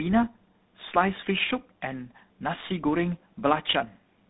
ribena sliced fish soup and Nasi Goreng Belacan